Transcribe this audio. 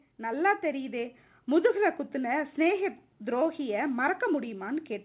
நல்லா தெரியுதே முதுகில் குத்துன ஸ்னேக துரோகியை மறக்க முடியுமான்னு கேட்டான்